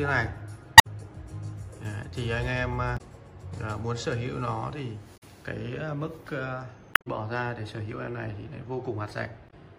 này à, thì anh em à, muốn sở hữu nó thì cái à, mức uh, bỏ ra để sở hữu em này thì lại vô cùng hạt rẻ